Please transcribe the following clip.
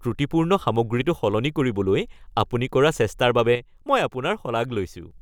ত্ৰুটিপূৰ্ণ সামগ্ৰীটো সলনি কৰিবলৈ আপুনি কৰা চেষ্টাৰ বাবে মই আপোনাৰ শলাগ লৈছোঁ